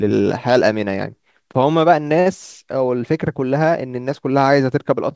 للحياة الآمنة يعني فهم بقى الناس او الفكرة كلها ان الناس كلها عايزة تركب القطر